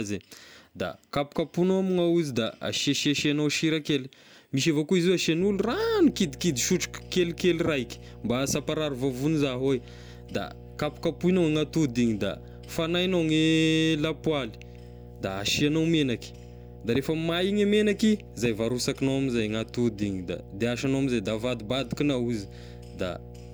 eh, da kapokapoignao ame ny ao izy da asiasiagnao sira kely, misy avao koa izy asian'olo ragno kidikidy sotro k- kelikely raika mba sy amparary vavony zao eh, da kapokapohignao gn'atody igny, da fagnainao ny lapoaly, da asiagnao menaky da rehefa may igny menaky zay vao arosakignao amizay ny atody igny, da daisagnao amizay da avadibadikagnao izy da